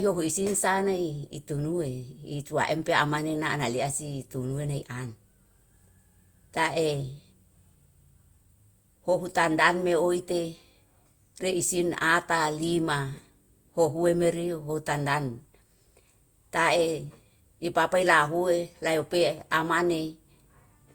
ieuhu isane itunue, itua empe amane na nalia si tulune an. Tae hohu tandan meoite reisin ata lima, hohue mereu ho tandan tae ipapa lahue layopee amane